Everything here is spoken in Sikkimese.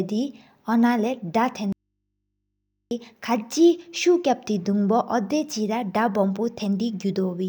དུང་ཆུབ་ལེ་དི་ཨོ་ན་ལ་དརྒ་ཐེན་དོ་ཨིན་ས། ནགཆ་གི་ཁ་གི་སུག་པང་པོ་ཕྱ་ཏེ་དུང་པོ། ཨོ་ཌེ་ར་དརྒ་པང་པོ་ཐེན་དི་གུ་དོ་ཨིན།